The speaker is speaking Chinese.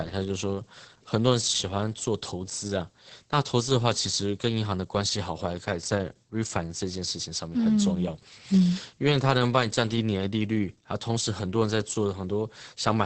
一下，就是说。很多人喜欢做投资啊，那投资的话，其实跟银行的关系好坏，开始在 refinance 这件事情上面很重要。嗯，因为它能帮你降低你的利率，啊，同时很多人在做很多想买